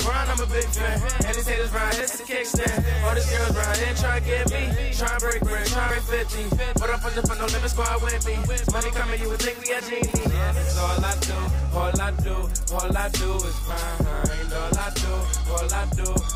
grind, I'm a big fan. And these haters round here, it's a kickstand. All these girls round here try to get me. Try and break bread, try and break 50. But I'm pushing for no limit squad with me. Money coming, you would think we had genie. Yeah, So all I all I do, all I do is grind. All I do, all I do,